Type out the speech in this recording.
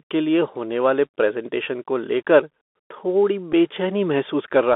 के लिए होने वाले प्रेज़ेन्टेशन को लेकर थोड़ी बेचैनी महसूस कर रहा